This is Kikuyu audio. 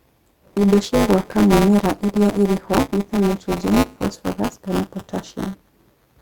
Indo cia gwaka mũmera iria irĩ ho nĩta naitrojeni, phosphorus kana potassium